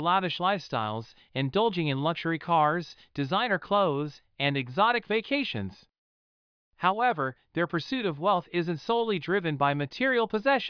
lavish lifestyles, indulging in luxury cars, designer clothes, and exotic vacations. However, their pursuit of wealth isn't solely driven by material possessions.